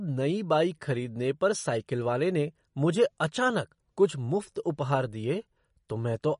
नई बाइक खरीदने पर साइकिल वाले ने मुझे अचानक कुछ मुफ़्त उपहार दिए तो मैं तो